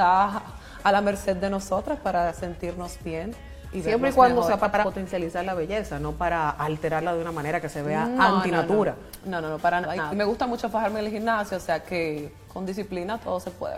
Está a la merced de nosotras para sentirnos bien. Y Siempre y cuando sea para potencializar la belleza, no para alterarla de una manera que se vea antinatura. No no. no, para nada. Y me gusta mucho fajarme en el gimnasio, o sea que con disciplina todo se puede.